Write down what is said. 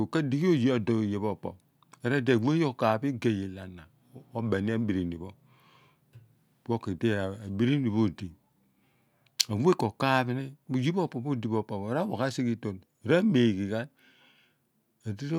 kadighi odour pho oye pho apo̱ obooh a wea yea okaap igey ilo ana obini abrini pho ipe ku dia brini pho odi aweh ko kaap ni mo oye pho opoho odi be sephie pho ra wa ghan sighi tone, ra miighi ghan,